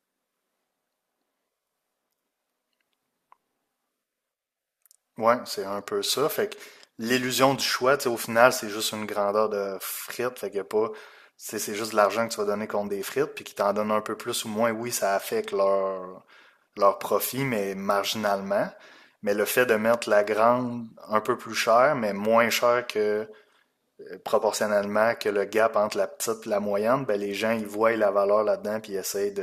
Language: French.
Ouais, c'est un peu ça. Fait que l'illusion du choix, tu sais, au final, c'est juste une grandeur de frites. Fait qu'il y a pas. C'est c'est juste de l'argent que tu vas donner contre des frites, puis qui t'en donnent un peu plus ou moins. Oui, ça affecte leur, leur profit, mais marginalement. Mais le fait de mettre la grande un peu plus chère, mais moins chère que proportionnellement que le gap entre la petite et la moyenne, ben, les gens, ils voient la valeur là-dedans puis ils essayent